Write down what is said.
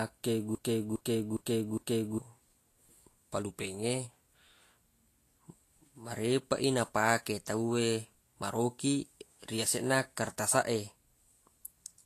akkegunanna palupengnge marepeq i napake tawwe marokiq ri yaseq na kertasaq e